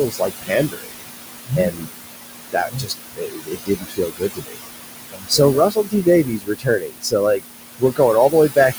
like pandering mm-hmm. and that yeah. just it, it, didn't feel good to me. so that. Russell T Davies returning. So like we're going all the way back